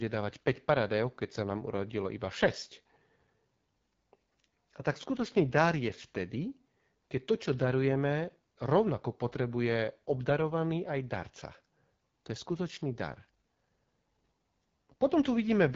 dávať 5 paradajok, keď sa nám urodilo iba 6. A tak skutočný dar je vtedy, keď to, čo darujeme, rovnako potrebuje obdarovaný aj darca. To je skutočný dar. Potom tu vidíme